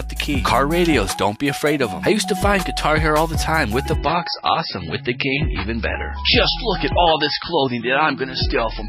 the key. Car radios, don't be afraid of them. I used to find Guitar Hero all the time. With the box, awesome. With the game, even better. Just look at all this clothing that I'm gonna steal from